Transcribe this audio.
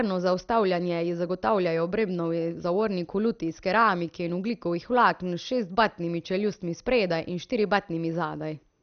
Varno zaustavljanje ji zagotavljajo Brembovi zavorni koluti iz keramike in ogljikovih vlaken s šestbatnimi čeljustmi spredaj in štiribatnimi zadaj.